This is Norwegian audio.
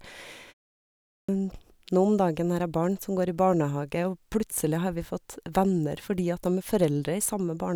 Nå om dagen har jeg barn som går i barnehage, og plutselig har vi fått venner fordi at dem er foreldre i samme